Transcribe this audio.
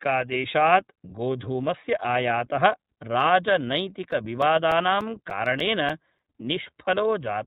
अमेरिकादेशात् गोधूमस्य आयातः राजनैतिकविवादानां कारणेन निष्फलो जातः।